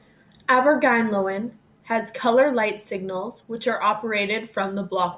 Abergynolwyn has colour light signals, which are operated from the